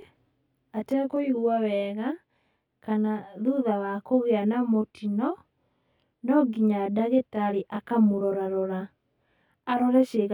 atekũigwa wega, kana thutha wa kũgĩa ma mũtino, nonginya ndagĩtarĩ akamũrora rora, arore ciĩga